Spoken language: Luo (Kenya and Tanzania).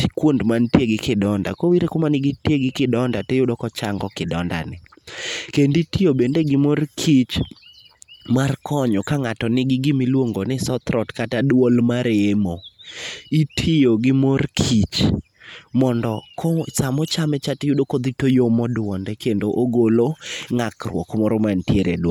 kwond mantie gi kidonda, kowire kuma ni tie gi kidonda tiyudo kochango kidonda ni. Kendi itiyo bende gi mor kich mar konyo ka ng'ato nigi gimi iluongo ni sore throat kata duol maremo. Itiyo gi mor kich, mondo ko samochame cha tiyudo koyomo dwonde kendo ogolo ng'akruok moro mantiere e